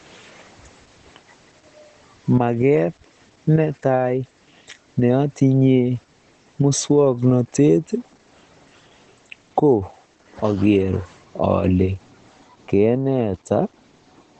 Maket netai neotinye muswoknotet ko oker ole keneta